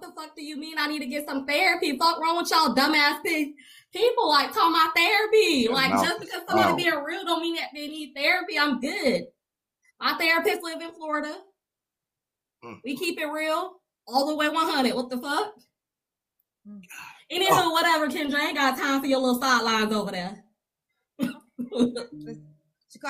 the fuck do you mean I need to get some therapy? Fuck wrong with y'all dumbass people like call my therapy. Like, just because somebody being real don't mean that they need therapy. I'm good. My therapist live in Florida. Mm. We keep it real all the way 100. What the fuck? Mm. Anyhow, oh. oh. whatever, Kendra. I ain't got time for your little sidelines over there. she